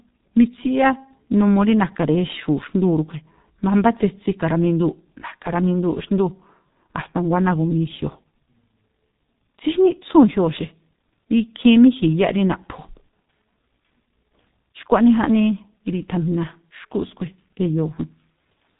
mitsiꞌyá, numuu rí na̱ka̱ rayaxu̱u̱ xndúu̱ ríꞌkhui̱, mámbá tsetsi e̱ka̱ raminduu̱ꞌ, na̱ka̱ raminduu̱ꞌ xndúu̱, a̱sta̱ nguá nagu̱mii i̱jioo̱. Tsíxníꞌtsúu̱n i̱jioo̱ xe, ikhiin má i̱ji̱n iyáꞌ rí naꞌphu̱. Xkua̱ꞌnii jaꞌnii iri̱ꞌtha̱mi̱jna̱ xkúꞌ skui̱ e̱yo̱o̱ jún.